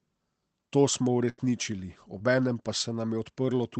To smo uresničili, obenem pa se nam je odprlo